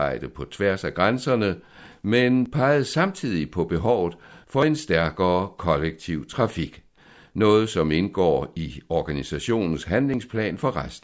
på tværs af grænserne, men pegede samtidig på behovet for en stærkere kollektiv trafik noget som indgår i organisationens handlingsplan for resten